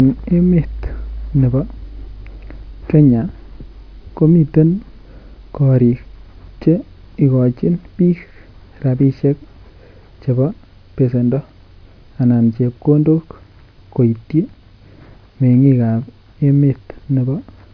emet nebo kenya komiten korik che ikochin biik rapisiek chebo besendo anan chepkondok koityi meng'ikab emet nebo